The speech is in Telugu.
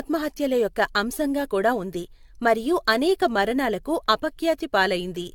ఆత్మహత్యల యొక్క అంశంగా కూడా ఉంది మరియు అనేక మరణాలకు అపఖ్యాతి పాలైంది.